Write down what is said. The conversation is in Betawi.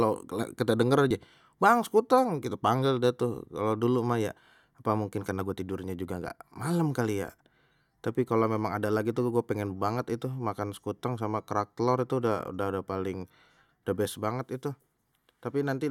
kalau kita denger aje, bang sekuteng kita panggil dah tu kalau dulu mah ya apa mungkin karena gue tidurnya juga nggak malem kali ya tapi kalau memang ada lagi tuh gue pengen banget itu makan sekuteng sama kerak telor itu udah udah paling the best banget itu tapi nanti